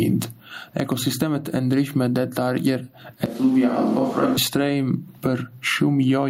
Ekosistemet e ndryshme detare e fluviale ofrojndë strehim për shumë